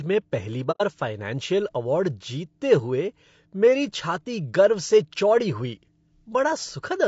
में पहली बार फ़ाइनेंशियल अवार्ड जीतते हुए मेरी छाती गर्व से चौड़ी हुई। बड़ा सुखद